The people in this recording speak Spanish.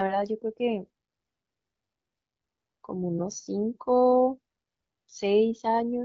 verdad yo creo que como unos cinco, seis años,